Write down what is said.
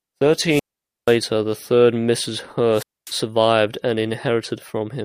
Thirteen later, the third Mrs. Hearst survived and inherited from him.